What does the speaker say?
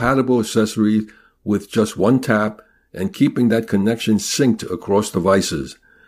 compatible accessories with just one tap and keeping that connection synced across devices.